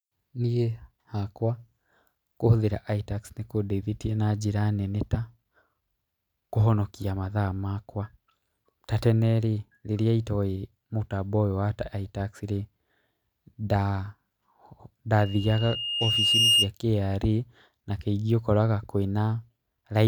Niĩ hakwa kũhũthĩra iTax nĩ kũndeithĩtie na njĩra nene ta kũhonokia mathaa makwa. Ta tene rĩ, rĩrĩa itoĩ mũtambo ũyũ wa iTax rĩ, ndathiaga wabici-inĩ cia KRA na kaingĩ ũkoraga kwĩna